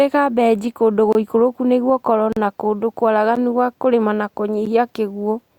benji kũndũ gũikũrũku nĩguo ũkorwo na kũndũ kwaraganu gwa kũrima na kũnyihia kĩguũ